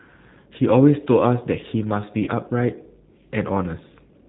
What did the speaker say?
he always told us that he must be upright and honest